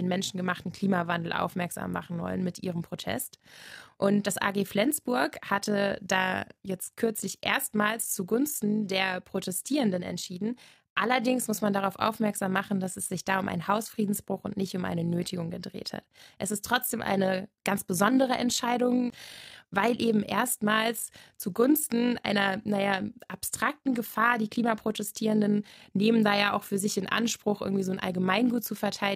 den menschengemachten Klimawandel aufmerksam machen wollen mit ihrem Protest. Und das AG Flensburg hatte da jetzt kürzlich erstmals zugunsten der Protestierenden entschieden, Allerdings muss man darauf aufmerksam machen, dass es sich da um einen Hausfriedensbruch und nicht um eine Nötigung gedreht hat. Es ist trotzdem eine ganz besondere Entscheidung, weil eben erstmals zugunsten einer, naja, abstrakten Gefahr, die Klimaprotestierenden nehmen da ja auch für sich in Anspruch, irgendwie so ein Allgemeingut zu verteidigen.